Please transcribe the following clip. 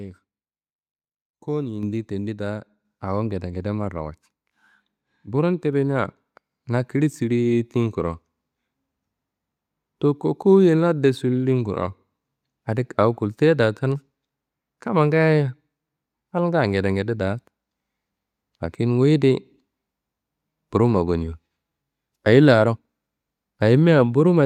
kowun yindi tendi da awo ngedengede marrawayit. Burun ti rimia na kili siriyiti n kuro, toko kowuye na de sul- nun kuro. Adi awo gulteye da tenu. Kamma ngaaye halnga ngedengede da, lakin wuyi di burumma goniwo ayi laro ayimia burumma